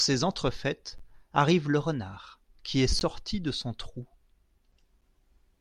ces entrefaites, arrive le renard, qui est sorti de son trou.